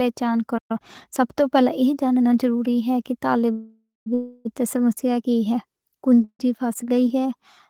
پہچان کرو۔ سب توں پہلاں ایہ جاننا ضروری ہے کہ تالے وچ مسئلہ کی ہے۔ کُجھ گھس گیا ہے،